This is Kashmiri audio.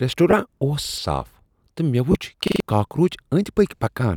ریسٹورینٹ اوس نہٕ صاف تہٕ مےٚ وچھ کینٛہہ کاکروچ أنٛدۍ پٔکۍ پکان۔